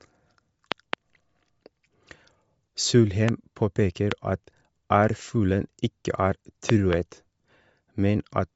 Solheim påpeker at ærfuglen ikke er truet, men at